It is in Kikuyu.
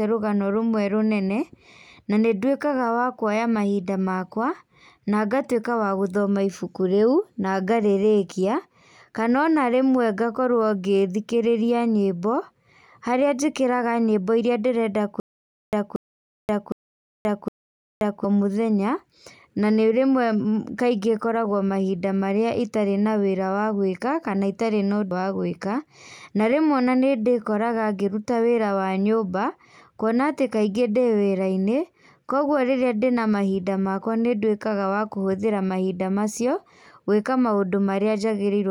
rũgano rũmwe rũnene, na nĩnduĩkaga wa kuoya mahinda makwa, na ngatuĩka wa gũthoma ibuku rĩu, nangarĩrĩkia, kana ona rĩmwe ngakorwo ngĩthikĩrĩria nyĩmbo, harĩa njĩkĩraga nyĩmbo iria ndĩrenda mũthenya, na nĩ rĩmwe kaingĩ ĩkoragwo mahinda marĩa itarĩ na wĩra wa gũika kana itarĩ na ũndũ wa guika, na rĩmwe ona nĩ ndĩkoraga ngĩruta wĩra wa nyũmba, kuona atĩ kaingĩ ndĩ wĩrainĩ, koguo rĩrĩa ndĩna mahinda makwa nĩnduĩkaga wa kũhũthĩra mahinda macio, gwĩka maũndũ marĩa njagĩrĩirwo